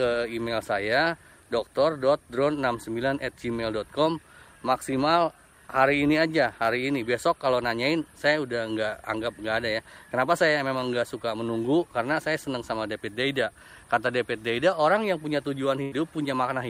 email saya dokter.drone69@gmail.com maksimal hari ini aja hari ini besok kalau nanyain saya udah nggak anggap nggak ada ya kenapa saya memang nggak suka menunggu karena saya senang sama David Deida kata David Deida orang yang punya tujuan hidup punya makna